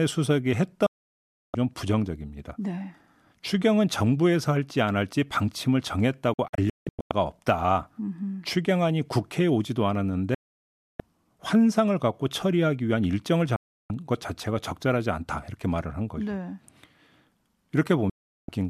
수석이 했던 좀 부정적입니다. 네. 추경은 정부에서 할지 안 할지 방침을 정했다고 알려진 바가 없다. 추경안이 국회에 오지도 않았는데 환상을 갖고 처리하기 위한 일정을 잡는 것 자체가 적절하지 않다. 이렇게 말을 한 거죠. 네. 이렇게 보면 바뀐